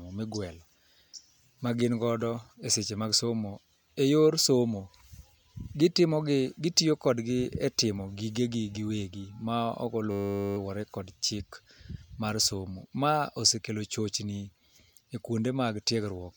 yamo migwelo ma gin godo eseche mag somo e yor somo. Gitimo gi gitiyo kodgi e timo gige gi giwegi ma ok oluwore kod chik mar somo .Ma osekelo chochni e kuonde mag tiegruok